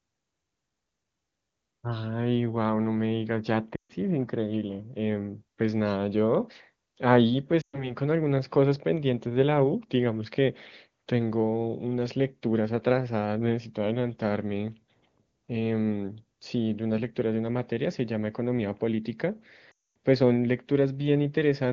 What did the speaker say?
Ay, wow, no me digas, ya tesis, increíble. Em, pues nada, yo ahí pues con algunas cosas pendientes de la U, digamos que tengo unas lecturas atrasadas, necesito adelantarme. em, sí, de unas lecturas de una materia, se llama Economía Política. Pues son lecturas bien interesantes,